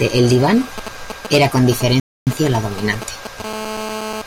el diván— era con diferencia la dominante.